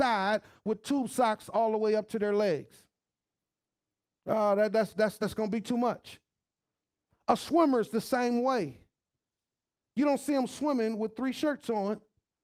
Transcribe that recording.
outside with tube socks all the way up to their legs. Oh, that, that's, that's, that's going to be too much. A swimmer's the same way. You don't see them swimming with three shirts on